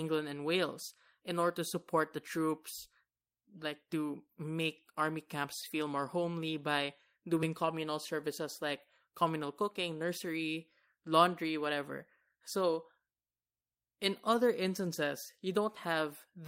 England and Wales in order to support the troops like to make army camps feel more homely by doing communal services like communal cooking, nursery, laundry, whatever. So, in other instances, you don't have